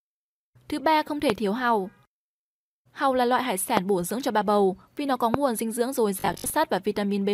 Thứ ba không thể thiếu hàu. Hàu là loại hải sản bổ dưỡng cho bà bầu vì nó có nguồn dinh dưỡng dồi dào chất sắt và vitamin